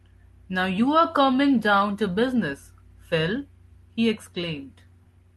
Now you're coming down to business, Phil, he exclaimed.